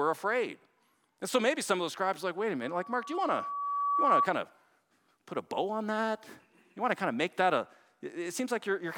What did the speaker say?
were afraid. And so, maybe some of those scribes are like, wait a minute, like, Mark, do you want to you wanna kind of put a bow on that? You want to kind of make that a, it seems like you're, you're